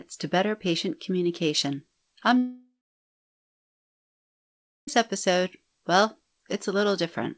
to Better Patient Communication. I'm episode, well, it's a little different.